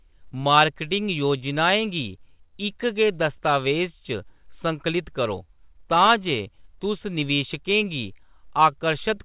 marketing योजनाएं गी इक गै दस्तावेज़ च संकलित करो तां जे तुस निवेशकें गी आकर्शत